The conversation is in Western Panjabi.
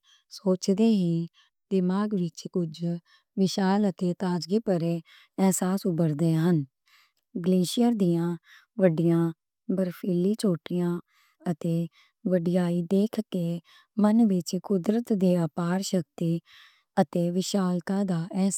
سوچدے ہی دماغ وچ کجھ وڈا تازگی پرے احساس ابھردے نیں۔ گلیشئر دیاں وڈیاں برفانی چوٹیاں تے وڈے دے من وچ قدرت دیاں پرشکتی تے وشالتا دا